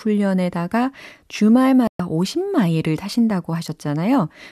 훈련에다가 주말마다 50마일을 타신다고 하셨잖아요.